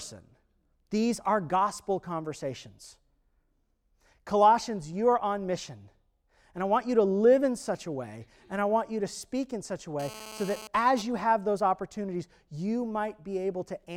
These are gospel conversations. Colossians, you are on mission. And I want you to live in such a way, and I want you to speak in such a way, so that as you have those opportunities, you might be able to